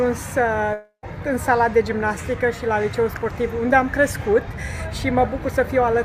uh, direct în sala de gimnastică și la liceul sportiv unde am crescut și mă bucur să fiu alături